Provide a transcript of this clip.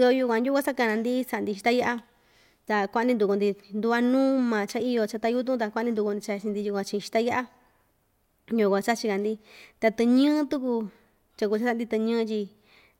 iyo yukuan yuva cha kana‑ndi saꞌa‑ndi xita yaꞌa ta kuaꞌan‑ndi nduku‑ndi nduva numa cha iyo chata yutun ta kuaꞌa‑ndi nduku‑ndi chachi‑ndi yukuan chiꞌin xita yaꞌa yukuan chachika‑ndi ta tɨñɨ tuku cha kuasaꞌa‑ndi tɨñɨ tyi